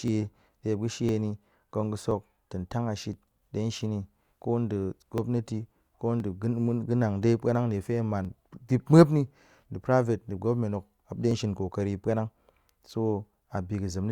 shie de muep ga̱ shie hen yi, kon ga̱sa̱k tong tang a shit de shin yi ko nde gwamneti ko de ga̱ mu nang dai pa̱nang niefe man dipmuepni ndi private ndi govment hok muep de tong shin kokori puenang so abi ga̱ zem na̱